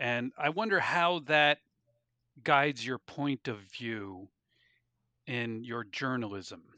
and I wonder how that guides your point of view in your journalism.